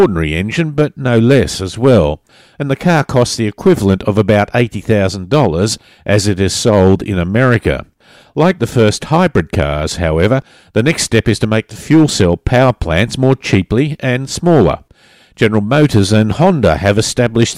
ordinary engine, but no less as well. And the car cost the equivalent of about $80,000 as it is sold in America. Like the first hybrid cars, however, the next step is to make the fuel cell power plants more cheaply and smaller. General Motors and Honda have established